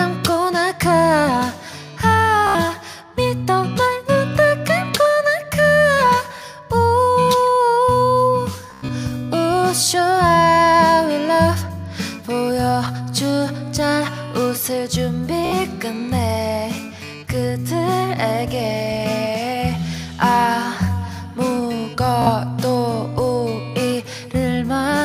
웃을 준비 끝내 그들에게 아무것도 우리를